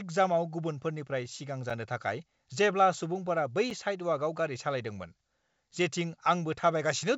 जामाव गुबुनफोरनिफ्राय सिगां जानो थाखाय जेब्ला सुबुंफोरा बै साइदवाकआव गारि सालायदोंमोन, जेथिं आंबो थाबायगासिनो